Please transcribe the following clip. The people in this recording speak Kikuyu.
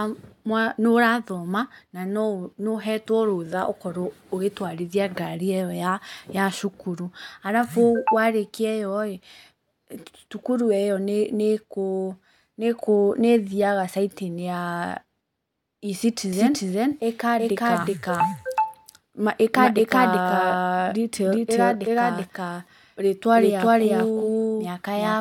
nĩurathoma, na nĩũhetwo rũtha ũkorwo ũgĩtwarithia ngari ĩyo ya, ya cukuru. Arabu warĩkia ĩyorĩ, cukuru ĩyo nĩ ĩthiaga caiti-inĩ ya Ecitizen, ĩkandĩka, ĩkandĩka detail ĩkandĩka rĩtwa rĩaku, mĩaka